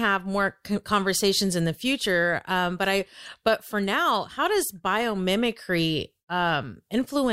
have more conversations in the future. Um, but I but for now, how does biomimicry um, influence